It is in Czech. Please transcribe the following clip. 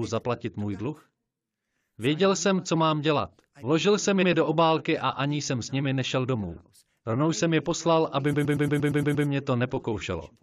zaplatit můj dluh? Věděl jsem, co mám dělat. Vložil jsem je do obálky a ani jsem s nimi nešel domů. Rovnou jsem je poslal, aby mě to nepokoušelo.